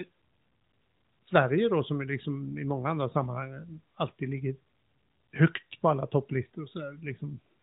Sverige då, som ju liksom i många andra sammanhang alltid ligger högt på alla topplistor och sådär, liksom